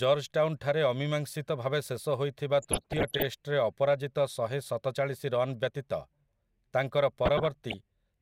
Georgetown ଠାରେ ଅମୀମାଂସିତ ଭାବେ ଶେଷ ହୋଇଥିବା ତୃତୀୟ ଟେଷ୍ଟରେ ଅପରାଜିତ ଶହେଶତଚାଳିଶି ରନ୍ ବ୍ୟତୀତ ତାଙ୍କର ପରବର୍ତ୍ତୀ